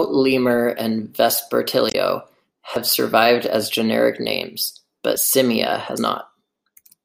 "Lemur", and "Vespertilio" have survived as generic names, but "Simia" has not.